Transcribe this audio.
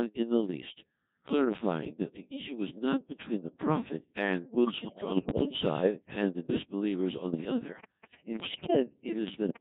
in the least, clarifying that the issue was not between the Prophet and Muslims on one side and the disbelievers on the other. Instead, it is the